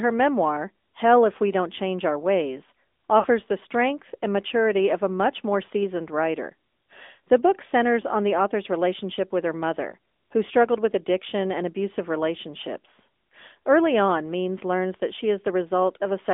her memoir, Hell If We Don't Change Our Ways, offers the strength and maturity of a much more seasoned writer. The book centers on the author's relationship with her mother, who struggled with addiction and abusive relationships. Early on, Means learns that she is the result of a